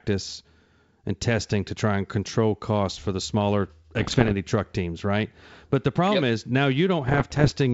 practice and testing to try and control costs for the smaller Xfinity truck teams, right? But the problem yep. is now you don't have testing